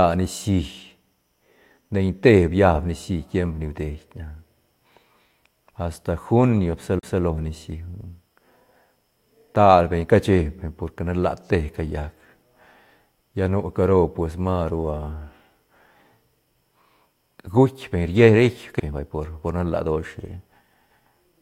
nicií neiñ te biab nicií tiemp ni bidei na asta junio bsalo nicií hui tal beñ casheb ne porque nan laa te callac lla nu caro pues maru ah guitk beñ rie reit ca beñ vay por- por nan laa dosh re